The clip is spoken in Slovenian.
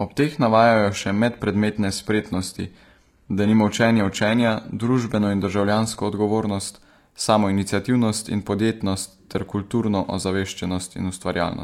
Ob teh navajajo še medpredmetne spretnosti, denimo učenje učenja, družbeno in državljansko odgovornost, samoiniciativnost in podjetnost ter kulturno ozaveščenost in ustvarjalnost.